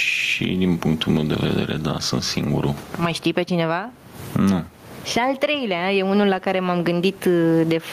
și din punctul meu de vedere, da, sunt singurul. Mai știi pe cineva? Nu. Și al treilea e unul la care m-am gândit uh, de